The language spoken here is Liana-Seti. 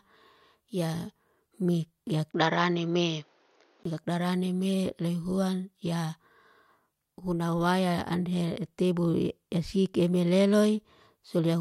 ya mik yak daraneme. Yak daraneme leyhuan ya, hunawaya ande tebu ya siki eme leloy, solya